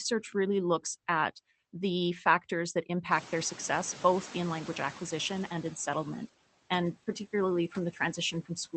research really looks at the factors that impact their success, both in language acquisition and in settlement, and particularly from the transition from